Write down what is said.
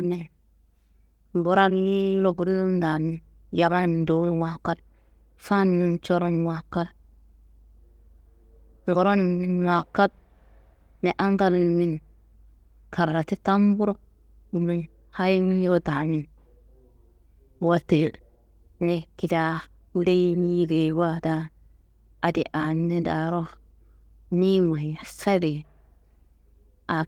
brallo bunnun damu, jamanum dowonwa kal, fanu n coronwa kal, nguronunwa kak ni angalumin karreti tamburo bunum hayiro damin. Wote ni kilia leyiyi geyiwa daa adi a ni daro nima ye, herri ye aa